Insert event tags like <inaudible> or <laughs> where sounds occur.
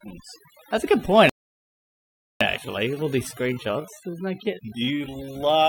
kittens. <laughs> That's a good point, actually. All these screenshots, there's no kittens. You